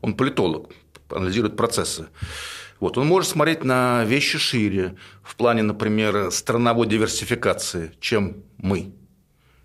он политолог, анализирует процессы. Вот, он может смотреть на вещи шире, в плане, например, страновой диверсификации, чем мы.